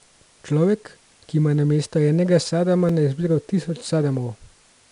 Človek, ki ima namesto enega Sadama na izbiro tisoč Sadamov.